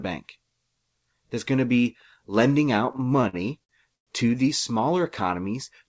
bank that's going to be lending out money to these smaller economies